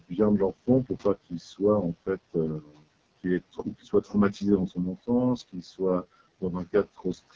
bien de l'enfant, pour pas qu'il soit en fait euh, qu'il est trau- qu'il soit traumatisé dans son enfance, qu'il soit dans un cadre trop